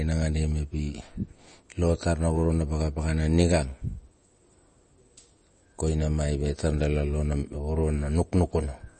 nangadi mep i lotar na voro na pakapakana ninga koina maiva tar dala lo na voro na nuk nuk ono.